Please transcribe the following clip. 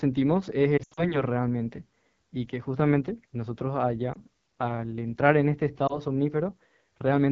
sentimos, es el sueño realmente y que justamente nosotros allá, al entrar en este estado somnífero, realmente